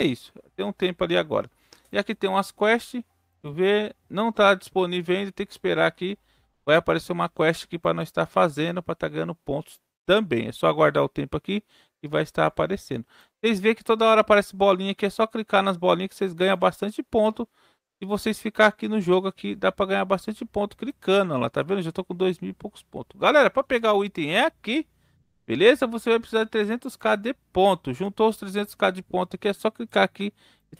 isso. Tem um tempo ali agora. E aqui tem umas quests. Deixa eu ver. Não tá disponível ainda. Tem que esperar aqui. Vai aparecer uma quest aqui para nós estar tá fazendo. Para estar tá ganhando pontos também. É só aguardar o tempo aqui e vai estar aparecendo. Vocês veem que toda hora aparece bolinha aqui. É só clicar nas bolinhas que vocês ganham bastante ponto. e vocês ficar aqui no jogo aqui, dá para ganhar bastante ponto clicando. lá, tá vendo? já tô com dois mil e poucos pontos. Galera, para pegar o item é aqui. Beleza? Você vai precisar de 300k de ponto. Juntou os 300k de ponto aqui, é só clicar aqui e